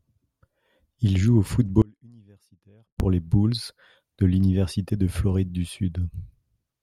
Il joue au football pour les Bulls de l'université de Floride du Sud.